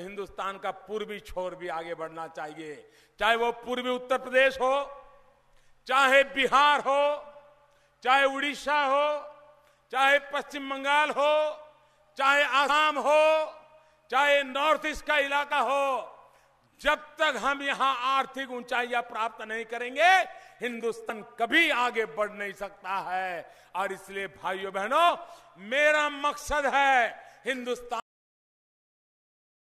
हिंदुस्तान का पूर्वी छोर भी आगे बढ़ना चाहिए चाहे वो पूर्वी उत्तर प्रदेश हो चाहे बिहार हो चाहे उड़ीसा हो चाहे पश्चिम बंगाल हो चाहे आसाम हो चाहे नॉर्थ ईस्ट का इलाका हो जब तक हम यहां आर्थिक ऊंचाइयां प्राप्त नहीं करेंगे हिंदुस्तान कभी आगे बढ़ नहीं सकता है और इसलिए भाइयों बहनों मेरा मकसद है हिंदुस्तान